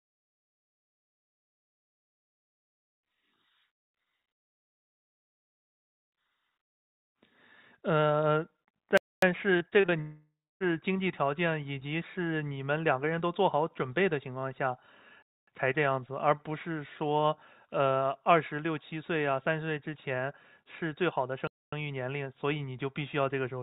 呃，但是这个你是经济条件以及是你们两个人都做好准备的情况下才这样子，而不是说呃二十六七岁啊三十岁之前是最好的生育年龄，所以你就必须要这个时候